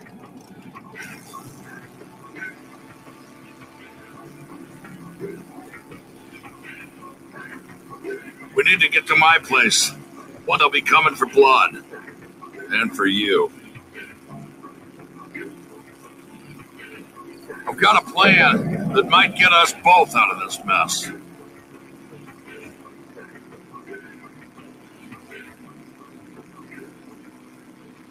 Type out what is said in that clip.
We need to get to my place. Once they'll be coming for blood. And for you. I've got a plan that might get us both out of this mess.